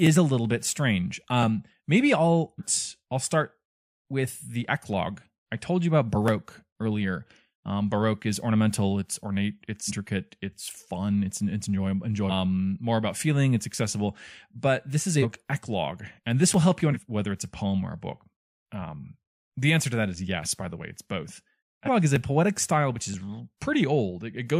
is a little bit strange. Um, maybe I'll start. I'll start with the eclogue. I told you about Baroque earlier. Um, Baroque is ornamental. It's ornate. It's intricate. It's fun. It's it's enjoyable. enjoyable. Um, more about feeling. It's accessible. But this is a Baroque eclogue, and this will help you of whether it's a poem or a book. Um, the answer to that is yes. By the way, it's both. eclogue is a poetic style which is pretty old. It, it goes